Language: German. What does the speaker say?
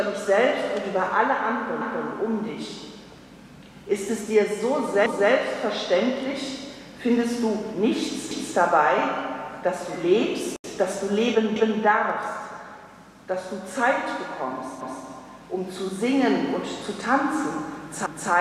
dich selbst und über alle anderen um dich? Ist es dir so selbstverständlich, findest du nichts dabei, dass du lebst, dass du leben darfst, dass du Zeit bekommst, um zu singen und zu tanzen, Zeit,